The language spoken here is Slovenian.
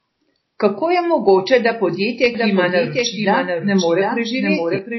Kako je mogoče, da podjetje, ki ima naročila, ne more preživeti?